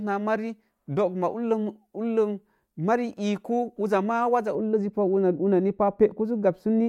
naa mari doogum ulləm mari ii ku, uza maa waza ulləz pa, uni pa pe̱eku sə gabsu